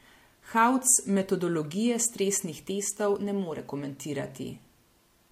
Hauc metodologije stresnih testov ne more komentirati.